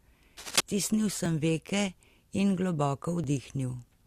Stisnil sem veke in globoko vdihnil.